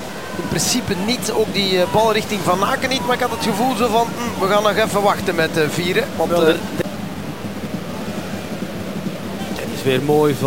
in principe niet. Ook die eh, bal richting Van Aken niet. Maar ik had het gevoel zo van, hm, we gaan nog even wachten met eh, vieren. Want, eh, de... is weer mooi